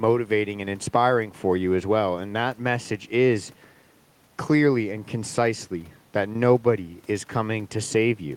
motivating and inspiring for you as well. And that message is clearly and concisely that nobody is coming to save you.